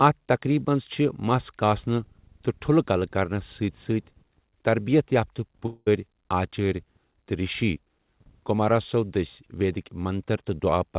اَتھ تقریٖبہِ منٛز چھِ مَس کاسنہٕ تہٕ ٹھوٚلہٕ کَلہٕ کرنَس سۭتۍ سۭتۍ تربیت یافتہ پُجٲۍ، آچٲرۍ تہٕ رشی کماراسَو دٔسۍ ویدک منتر تہٕ دُعا